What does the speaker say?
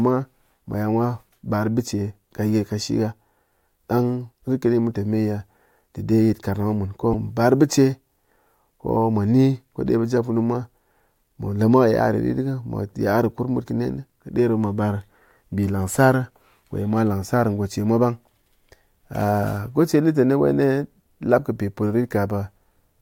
mwa mwá yai mwa bar biche kaye kashigha ɗang rit kɨni ɓe munté meye dɨde yit nkarng mwa mun ko mwa bar bɨche ko mwa ni ɗidér ɓe jap funu mwa mwá lemwa kɨ yit'ar rɨtrit mwá yit'ar kurmut kɨ nen ɗɨder ɓe mwa ɓar mbi lang sar, koye mwa lang sar goce mwa ɓang goce lɨténɨ wai né lap kɨ peput ritka bɨ